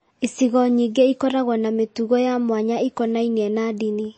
Icigo nyingĩ ikoragwo na mĩtugo ya mwanya ĩkonainie na ndini.